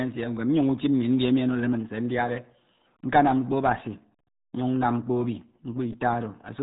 nsie he mfep, nnyoñ uyim mi ndi enu onode min se ndiade, nkanam mkpo Abasi, nnyuñ nnam mkpo ebi, ntak oro